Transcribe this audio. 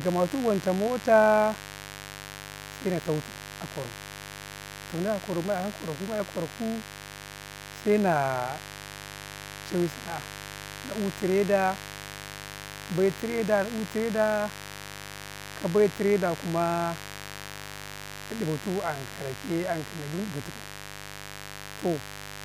gamatu wenta motaa, sai na tautu a kwarau, na taunau a kwarau ma'yaka kwaraku, yaka kwaraku sai naa cawuu, sana'ah, na'uu trader bay trader, na'uu trader, ka bay trader kumaa, na du batuu, anka rake, anka mai du ma betuku, toh